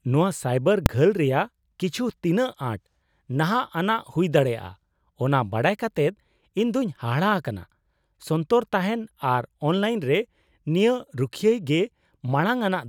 ᱱᱚᱣᱟ ᱥᱟᱭᱵᱟᱨ ᱜᱷᱟᱹᱞ ᱨᱮᱭᱟᱜ ᱠᱤᱪᱷ ᱛᱤᱱᱟᱹᱜ ᱟᱸᱴ ᱱᱟᱦᱟᱜ ᱟᱱᱟᱜ ᱦᱩᱭ ᱫᱟᱲᱮᱭᱟᱜᱼᱟ ᱚᱱᱟ ᱵᱟᱰᱟᱭ ᱠᱟᱛᱮᱫ ᱤᱧ ᱫᱚᱧ ᱦᱟᱦᱟᱲᱟ ᱟᱠᱟᱱᱟ ᱾ ᱥᱚᱱᱛᱚᱨ ᱛᱟᱦᱮᱱ ᱟᱨ ᱚᱱᱞᱟᱭᱤᱱ ᱨᱮ ᱱᱤᱡᱟᱹ ᱨᱩᱠᱷᱭᱟᱹᱭ ᱜᱮ ᱢᱟᱲᱟᱝ ᱟᱱᱟᱜ